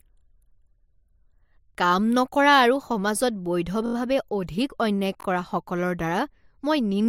কাম নকৰা আৰু সমাজত বৈধভাৱে অধিক অন্যায় কৰাসকলৰ দ্বাৰা মই